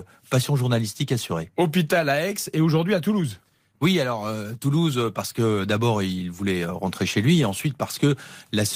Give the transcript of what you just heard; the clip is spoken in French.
passion journalistique assurée. Hôpital à Aix et aujourd'hui à Toulouse. Oui, alors euh, Toulouse, euh, parce que d'abord il voulait euh, rentrer chez lui, ensuite parce que la